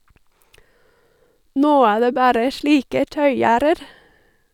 Nå er det bare slike taugjerder.